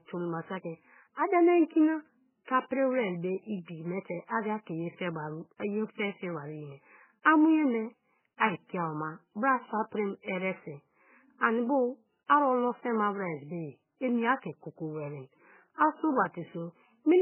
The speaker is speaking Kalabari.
toloma saki a dana ngi na ke apri were be igbiki me te ari ke ye fe bam) ye fe fi bara ye me; a mu ye me ai kia ma brasua aprim eresi anibo a olo sèma ware be ye emi akė koko warem a so bate so meai